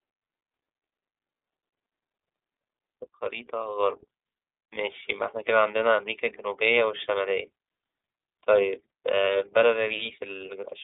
في الخريطة غرب ماشي يبقى احنا كده عندنا أمريكا الجنوبية والشمالية طيب آه بلدك دي في